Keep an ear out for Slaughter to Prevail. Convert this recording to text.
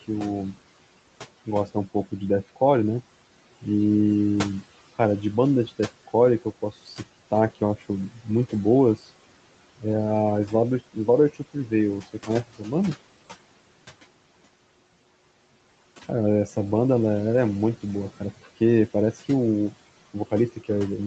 que o gosta um pouco de deathcore, né? E, cara, de banda de deathcore que eu posso citar, que eu acho muito boas, é a Slaughter, Slaughter to Prevail. Você conhece essa banda? Cara, Essa banda, né, ela é muito boa, cara, porque parece que o, o vocalista, que é o